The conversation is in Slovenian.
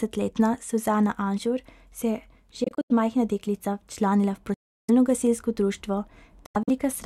Suzana Anžur se je že kot majhna deklica včlanila v prostovoljno gasilsko društvo, ta velika